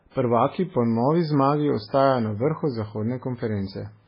Prvaki po novi zmagi ostajajo na vrhu zahodne konference.